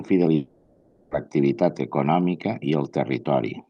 fidelitat l'activitat econòmica i el territori.